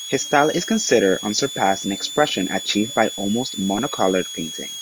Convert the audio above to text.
His style is considered unsurpassed in expression achieved by almost mono-colored painting.